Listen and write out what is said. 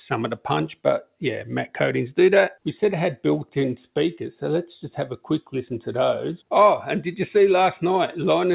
some of the punch, but yeah, matte coatings do that. We said it had built-in speakers, so let's just have a quick listen to those. Oh, and did you see last night? Linus's